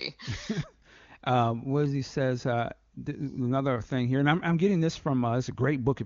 um, what he says. Uh, th- another thing here, and I'm, I'm getting this from uh, it's a great book if